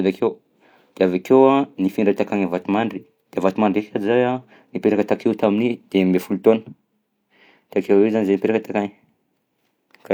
takeo, de avy akeo a nifindra takagnny Vatomandry, de Vatomandry ndraika zahay a nipetraka takeo tamin'ny dimy amby folo taona, takeoeo zany zahay nipetraka takagny,